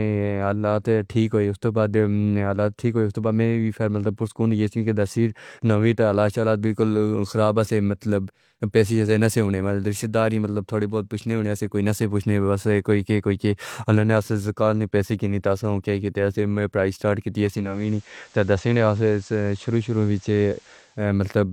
کا۔ حالات یہ ٹھیک ہوئے ہیں۔ اس کے بعد میں حالات ٹھیک ہوئے ہیں تو میں بھی مطلب پکونے کی صورت میں تلاشی لیتا ہوا براہ راست مطلب پیسیز نہیں ہونے والے رشتہ داری مطلب تھوڑے بہت پچھلے دنوں ایسے کوئی نہیں پوچھنے والا ہے کہ کوئی کہنے والا نہیں، پیسے کی نہیں تو کیا کریں؟ میں نے پرائیس سٹارٹ کی جیسے نہیں کہا تھا دسویں سال سے شروع شروعات میں مطلب